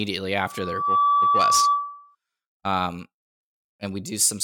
immediately after their request. Um, and we do some